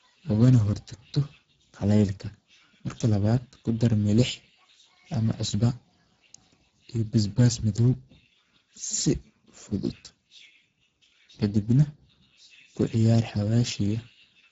ogana hortagto qalelka, marki lawaad kudar milix ama cusba iyo bas bas madow, kabiib nah kuciyari xawashiga